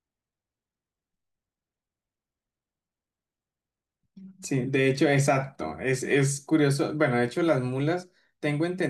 Sí, de hecho, exacto. Es, es curioso. Bueno, de hecho, las mulas, tengo